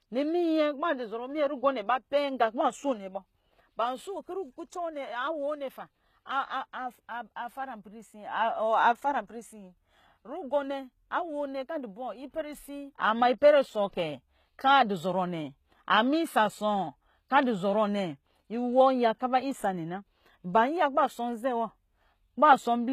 minyɛ kɔ ba dɔ zɔrɔ minyɛ rugɔ nɛ ba pɛ nga kɔ ban sho nɛ bɔ ban sho kɔ awo wɔ nɛ pa a- a- a- afara ipɛrɛ wisi rugɔ nɛ awo nɛ ipɛrɛ wisi ama ipɛrɛ asɔ kɛ kɔ a dɔ zɔrɔ nɛ ama isa sɔ kɔ adɔ zɔrɔ nɛ iwɔ nzɔrɔ yaka ba isa nɛna ba yiya kɔ ba sɔ nzɛ wɔ ban yiya kɔ ba sɔ mble